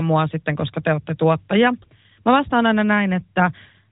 mua sitten, koska te olette tuottaja. Mä vastaan aina näin, että